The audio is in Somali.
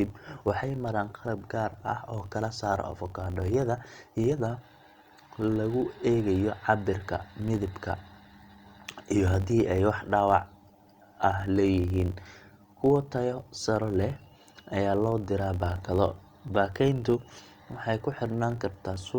waxay maraan qalab gaar ah oo kala saara avocado yada iyadoo lagu eegayo cabbirka, midabka, iyo haddii ay wax dhaawac ah leeyihiin. Kuwa tayo sare leh ayaa loo diraa baakado. Baakayntu waxay ku xirnaan kartaa